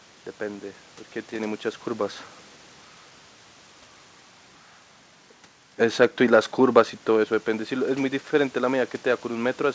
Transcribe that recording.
Depende, porque tiene muchas curvas. Exacto, y las curvas y todo eso depende. Si lo- es muy diferente la medida que te da con un metro, así